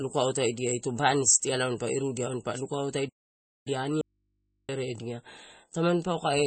ito banisi tia lai, mampa lukautaina, aniani teredia, tamaniua kae